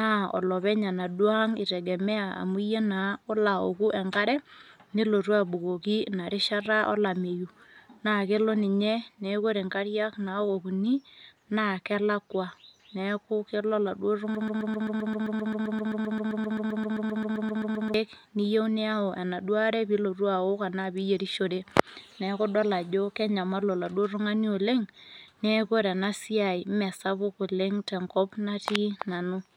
naa olopeny enaduoo ang' itegemea amu iyie naa olo aoku enkare nilotu abukoki ina rishata olameyu. naa kelo ninye neeku ore nkariak naokuni naa kelakua neku kulo oladuoo tungani keek. neyieu niyau enaduoo are pee ilotu aok arashu pee iyierishore. neku idol ajo kenyamalu oladuoo tungani oleng neeku ore ena siai mme sapuk oleng tenkop natii nanu.